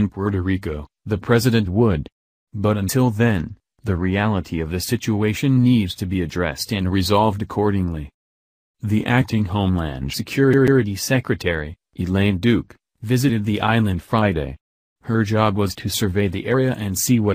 in Puerto Rico, the president would. But until then, the reality of the situation needs to be addressed and resolved accordingly. The acting Homeland Security Secretary, Elaine Duke, visited the island Friday. Her job was to survey the area and see what